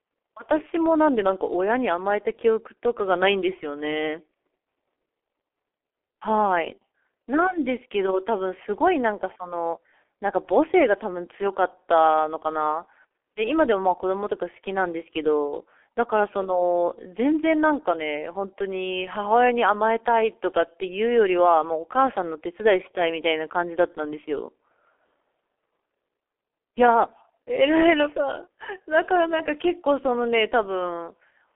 私もなんでなんか親に甘えた記憶とかがないんですよね。はい。なんですけど、多分すごいなんかその、なんか母性が多分強かったのかな。で、今でもまあ子供とか好きなんですけど、だからその、全然なんかね、本当に母親に甘えたいとかっていうよりは、もうお母さんの手伝いしたいみたいな感じだったんですよ。いや、偉いのかな。だからなんか結構そのね、多分、